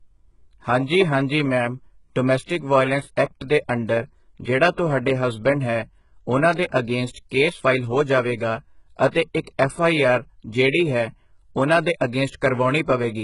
ਹਾਂਜੀ ਹਾਂਜੀ ma'am domestic violence act ਦੇ ਅੰਡਰ ਜਿਹੜਾ ਤੁਹਾਡੇ ਹਸਬੈਂਡ ਹੈ ਉਹਨਾਂ ਦੇ ਅਗੇਂਸਟ ਕੇਸ ਫਾਈਲ ਹੋ ਜਾਵੇਗਾ ਅਤੇ ਇੱਕ ਐਫ ਆਈ ਆਰ ਜਿਹੜੀ ਹੈ ਉਹਨਾਂ ਦੇ ਅਗੇਂਸਟ ਕਰਵਾਉਣੀ ਪਵੇਗੀ